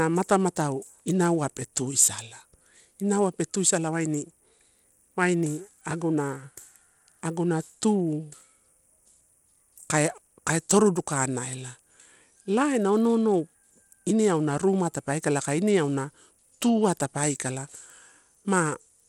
mata matau inauau pe tuisala, inaua pe tuisala waini, waini aguna, aguna tu kai, kai torudukana ela, la ena ono onou ine aun a ruma tape aikala, aka ine auna tuai tapa aikala. Ma